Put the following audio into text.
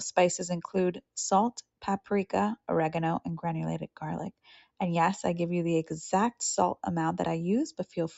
spices include salt, paprika, oregano, and granulated garlic. And yes, I give you the exact salt amount that I use, but feel